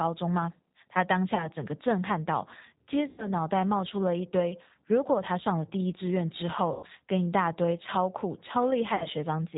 高中吗？”他当下整个震撼到，接脑袋冒出了一堆：如果他上了第一志愿之后，跟一大堆超酷超厉害学长姐